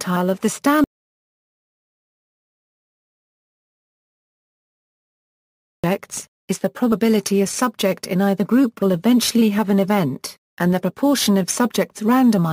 quantile of the standard subjects, is the probability a subject in either group will eventually have an event, and the proportion of subjects randomized